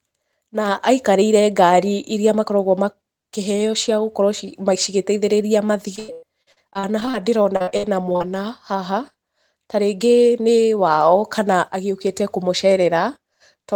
na aikarĩire ngari iria makoragwo makĩheo cia gũkorwo cigĩteithĩrĩria mathiĩ. Na haha ndĩrona ena mwana haha ta rĩngĩ nĩ wao kana agĩũkĩte kũmũcerera.